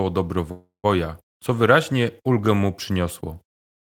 dobrowoja, co wyraźnie ulgę mu przyniosło.